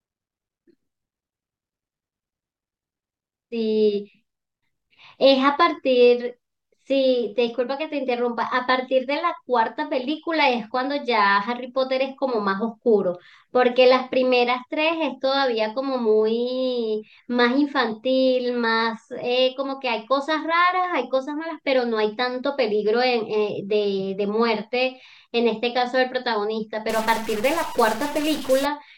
sí. Es a partir, sí, te disculpa que te interrumpa, a partir de la cuarta película es cuando ya Harry Potter es como más oscuro, porque las primeras tres es todavía como muy más infantil, más eh, como que hay cosas raras, hay cosas malas, pero no hay tanto peligro en- eh, de, de muerte, en este caso del protagonista, pero a partir de la cuarta película,